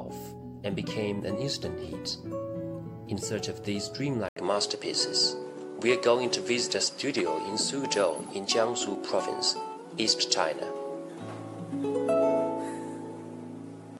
and became an instant hit. In search of these dreamlike masterpieces, we are going to visit a studio in Suzhou in Jiangsu Province, East China.